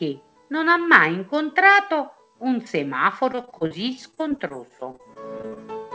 non ha mai incontrato un semaforo così scontroso.